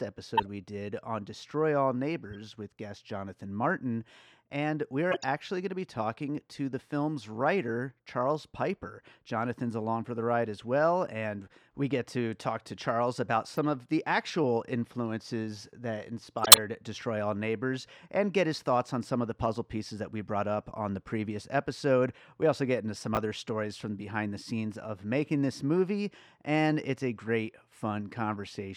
episode we did on Destroy All Neighbors with guest Jonathan Martin and we're actually going to be talking to the film's writer, Charles Pieper. Jonathan's along for the ride as well. And we get to talk to Charles about some of the actual influences that inspired Destroy All Neighbors and get his thoughts on some of the puzzle pieces that we brought up on the previous episode. We also get into some other stories from behind the scenes of making this movie. And it's a great, fun conversation.